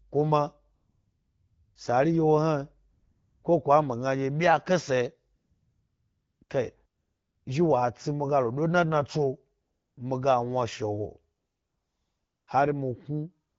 kuma sari nɗye wo hna ko kwa mi gna ɗye byake sa, zhi wa tsi mi ga lo do dna e dnatso, mi ga wna shewo hari mi knu